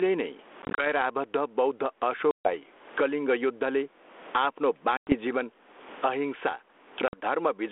नै गैरआबद्ध बौद्ध अशोकलाई कलिङ्ग युद्धले आफ्नो बाँकी जीवन अहिंसा धर्म